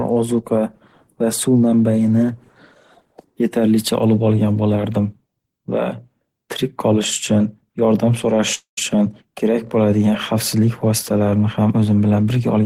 ozuqa, suv manbaiini yetarlicha olib olgan bo’lardim va tirik qolish uchun, yordam so’rash uchun kerak bo’ladigan xavfsizlik vositalarini ham o’zim bilan birga